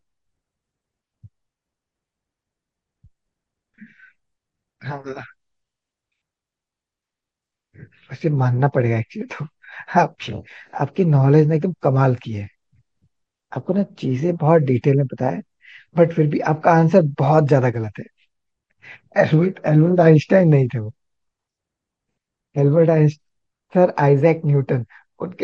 हाँ वैसे मानना पड़ेगा एक्चुअली तो आपकी आपकी नॉलेज ने एकदम कमाल की है आपको ना चीजें बहुत डिटेल में पता है बट फिर भी आपका आंसर बहुत ज्यादा गलत है एल्बर्ट एल्बर्ट आइंस्टाइन नहीं थे वो Albert Einstein sir Isaac Newton उनके